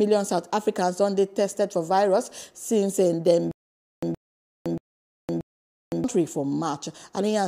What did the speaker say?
million South Africans on they tested for virus since uh, them country for March. And he